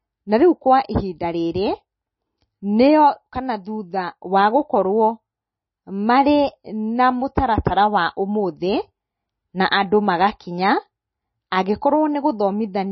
na rĩu kwa ihinda rĩrĩ nĩo thutha wa gũkorwo marĩ na mũtaratara wa ũmũthĩ na andũ magakinya, angĩkorwo nĩ gũthomithania